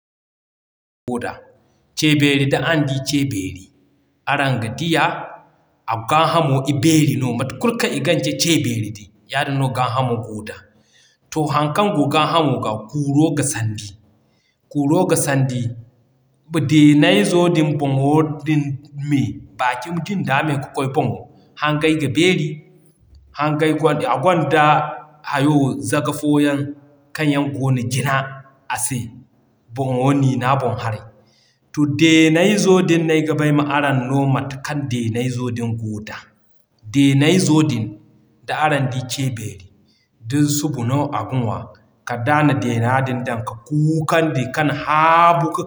da. Ce Beeri da araŋ di Ce Beeri. Araŋ ga diya a gaa hamo i beeri no mate kulu kaŋ i gaŋ ce Ce Beeri din, yaadin no gaa hamo goo da. To haŋ kaŋ goo gaa hamo ga: kuuro ga sandi, kuuro ga sandi, deeney zo din boŋo din me bakin jinda me ga kwaay boŋo, hangey ga beeri, hangey gwanda a gwanda hayo zaga fooyaŋ kaŋ yaŋ goo jina a se boŋo niina boŋ harey. Too deeney zo din no ayga ba ay ma araŋ no mate kaŋ deeney zo din goo da. Deeney zo din d'a araŋ di Ce Beeri, da subu no aga ŋwa, kal d'a na deena din dan ka kuukandi kan haabu